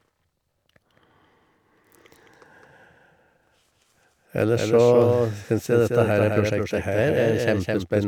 Ellers så syns jeg dette herre prosjektet her er kjempespennende.